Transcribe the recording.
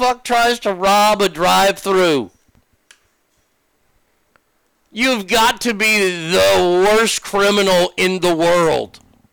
fuck tries to rob a drive through? You've got to be the worst criminal in the world.